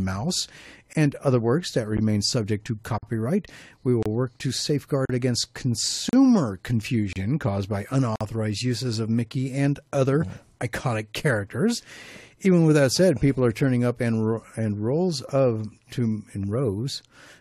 Mouse and other works that remain subject to copyright, we will work to safeguard against consumer confusion caused by unauthorized uses of Mickey and other iconic characters. Even with that said, people are turning up and and rolls of to in rows